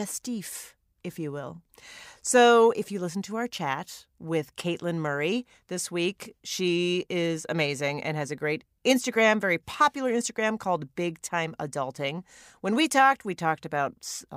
digestif if you will. So, if you listen to our chat with Caitlin Murray this week, she is amazing and has a great Instagram, very popular Instagram called Big Time Adulting. When we talked, we talked about a